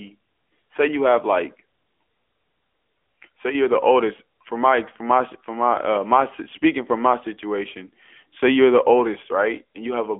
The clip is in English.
say you have like, say you're the oldest. for my for my for my uh my speaking from my situation, say you're the oldest, right? And you have a